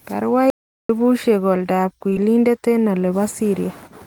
Karwai elebusyeek oldab kwiliindet en Aleppo Syria